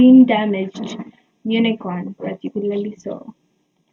been damaged, "Unicorn" particularly so.